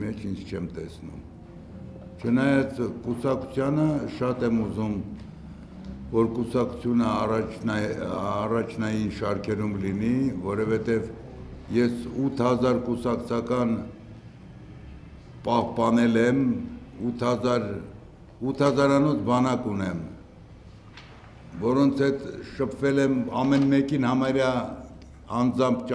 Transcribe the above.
մեջ ինձ չեմ տեսնում։ Չնայած կուսակցությանը շատ եմ ուզում որ կուսակցությունը առաջնայ առաջնային շարքերում լինի, որովհետև ես 8000 կուսակցական պահպանել եմ 8000 8000-անոց բանակ ունեմ, որոնց հետ շփվել եմ ամեն մեկին համարյա անձամբ